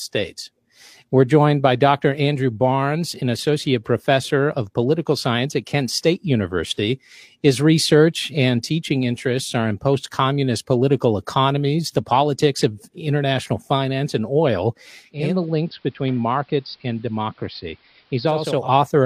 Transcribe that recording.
States. We're joined by Dr. Andrew Barnes, an associate professor of political science at Kent State University. His research and teaching interests are in post communist political economies, the politics of international finance and oil, and the links between markets and democracy. He's also author